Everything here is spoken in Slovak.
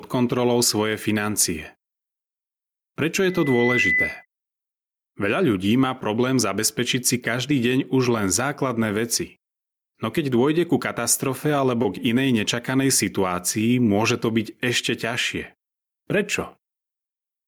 kontrolou svoje financie. Prečo je to dôležité? Veľa ľudí má problém zabezpečiť si každý deň už len základné veci. No keď dôjde ku katastrofe alebo k inej nečakanej situácii, môže to byť ešte ťažšie. Prečo?